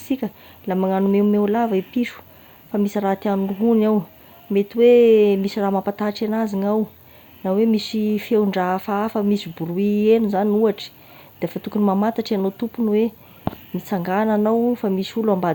isika da magnao meo meo lava i piso, fa misy raha tiàny horohonigny ao, mety oe misy raha mampatahotra anazy gnao na oe misy feon-draha hafahafa na oe misy bruit heno zany ohatry d'efa tokony mamantatry anao tompony oe mitsanganao agnao fa misy olo ambadika